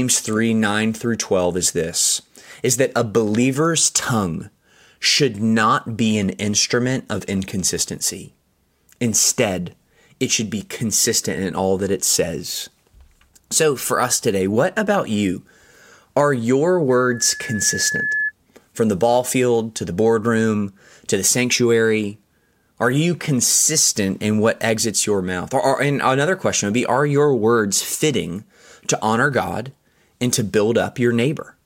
3 9 through 12 is this is that a believer's tongue should not be an instrument of inconsistency. Instead, it should be consistent in all that it says. So, for us today, what about you? Are your words consistent? From the ball field to the boardroom to the sanctuary, are you consistent in what exits your mouth? Or, and another question would be Are your words fitting to honor God and to build up your neighbor?